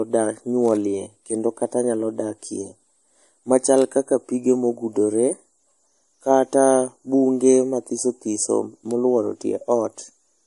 nyuolie kendo kata nyalo dakie machal kaka pige mogudore kata bunge mathiso thiso moluoro tie oot